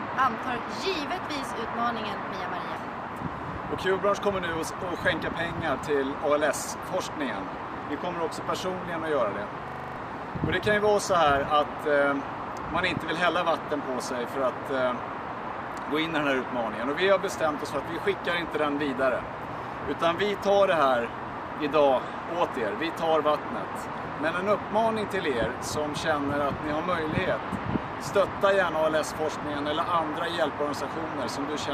antar givetvis utmaningen Mia-Maria. Och Q-bransch kommer nu att skänka pengar till ALS-forskningen. Vi kommer också personligen att göra det. Och det kan ju vara så här att eh, man inte vill hälla vatten på sig för att eh, gå in i den här utmaningen. Och vi har bestämt oss för att vi skickar inte den vidare. Utan vi tar det här idag åt er. Vi tar vattnet. Men en uppmaning till er som känner att ni har möjlighet. Stötta gärna ALS-forskningen eller andra hjälporganisationer som du känner